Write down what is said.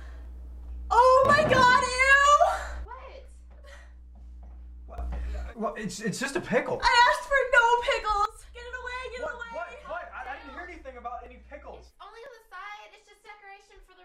Well, it's it's just a pickle. I asked for no pickles. Get it away. Get what, it away. What? What? I, I, didn't hear anything about any pickles. It's only on the side. It's just decoration for the